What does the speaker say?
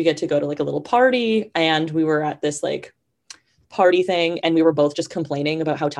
you get to go to like a little party. And we were at this like party thing and we were both just complaining about how